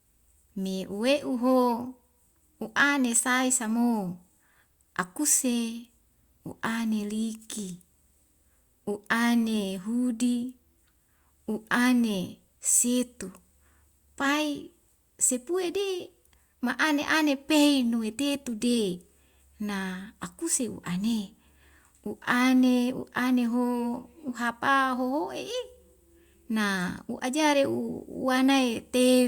mi uwe'u ho u'ane sae sa mo akuse u'ane liki u'ane hudi u'ane setu pai sepue de ma'ane ane pehi nuit tetude na akuse u'ane u'ane u'ane ho u'hapa hoho'e i na u ajare u uwanae te